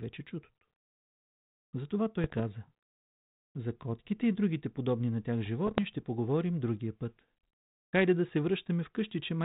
вече чутото. Затова той каза За котките и другите подобни на тях животни ще поговорим другия път. Хайде да се връщаме вкъщи, че